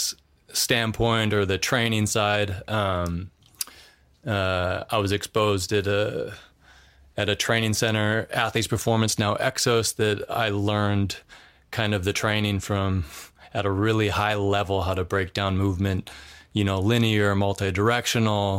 standpoint or the training side, um, uh, I was exposed at a at a training center, Athletes Performance, now Exos, that I learned kind of the training from at a really high level how to break down movement, you know, linear, multi-directional.